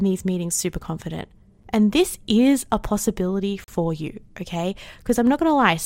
in these meetings super confident. And this is a possibility for you, okay? Because I'm not going to lie,